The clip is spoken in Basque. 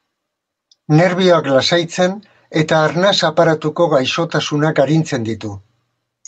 Nerbioak lasaitzen eta arnas aparatuko gaixotasunak arintzen ditu.